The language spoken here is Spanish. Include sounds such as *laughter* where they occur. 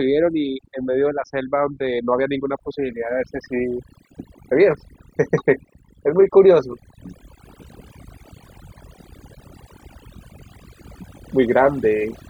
vieron y en medio de la selva donde no había ninguna posibilidad de verse si se vieron. *laughs* Es muy curioso, muy grande,